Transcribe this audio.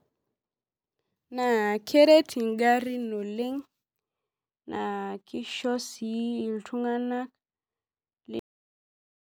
Naa keret igarrin oleng, naa kisho si iltung'anak